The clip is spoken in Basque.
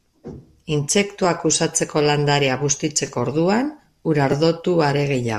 Intsektuak uxatzeko landarea bustitzeko orduan, urardotu are gehiago.